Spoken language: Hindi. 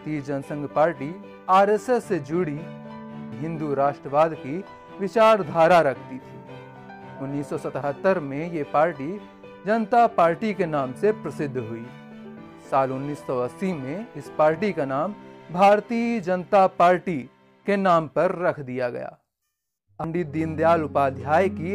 जनसंघ पार्टी आरएसएस से जुड़ी हिंदू राष्ट्रवाद की विचारधारा रखती थी 1977 में ये पार्टी जनता पार्टी के नाम से प्रसिद्ध हुई साल 1980 में इस पार्टी का नाम भारतीय जनता पार्टी के नाम पर रख दिया गया पंडित दीनदयाल उपाध्याय की